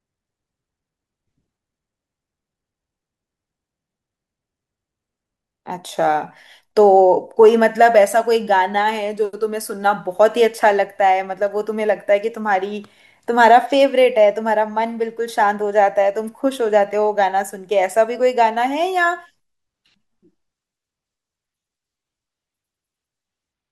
अच्छा तो कोई मतलब ऐसा कोई गाना है जो तुम्हें सुनना बहुत ही अच्छा लगता है मतलब वो तुम्हें लगता है कि तुम्हारी तुम्हारा फेवरेट है तुम्हारा मन बिल्कुल शांत हो जाता है तुम खुश हो जाते हो वो गाना सुन के ऐसा भी कोई गाना है या